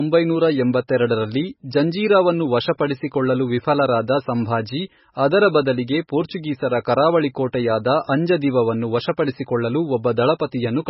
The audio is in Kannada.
ಒಂಬೈನೂರ ಎಂಬತ್ತೆರಡರಲ್ಲಿ, ಜಂಜೀರಾವನ್ನು ವಶಪಡಿಸಿಕೊಳ್ಳಲು ವಿಫಲರಾದ ಸಂಭಾಜಿ, ಅದರ ಬದಲಿಗೆ ಪೋರ್ಚುಗೀಸರ ಕರಾವಳಿ ಕೋಟೆಯಾದ ಅಂಜದಿವವನ್ನು ವಶಪಡಿಸಿಕೊಳ್ಳಲು ಒಬ್ಬ ದಳಪತಿಯನ್ನು